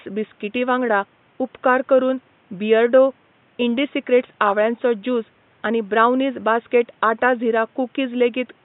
बिस्किटी वांगडा, उपकार करून बियर्डो, ईंडीसिक्रेट्स आंवळ्याचो जूस आनी ब्रावनीज बास्केट आटा झीरा कुकीज लेगीत